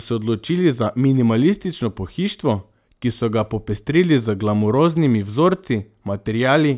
se odločili za minimalistično pohištvo, ki so ga popestrili z glamuroznimi vzorci, materiali